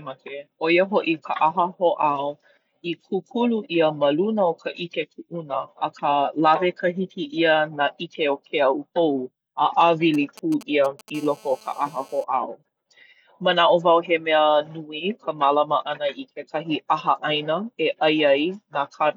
makemake ʻo ia hoʻi ka ʻaha hoʻāo i kūkulu ʻia ma luna o ka ʻike kuʻuna akā lawe kahiki ʻia nā ʻike o ke au hou a ʻāwili pū ʻia i loko o ka ʻaha hoʻāo. Manaʻo wau he mea nui ka mālama ʻana i kekahi ʻaha ʻaina e ʻai ai nā